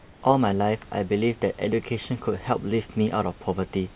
all my life I believed that education could help lift me out of poverty